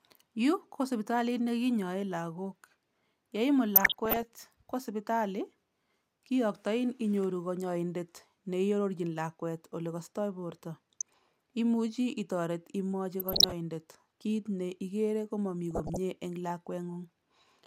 Yu ko sipitalit nekinyoe lagok. Yeimut lakwet kwo sipitali kiyoktoin inyoru kanyaindet neiororchin lakwet olekostoi borto. Imuchi itoret imwochi kanyaindet kit neikere komami komie eng' lakweng'ung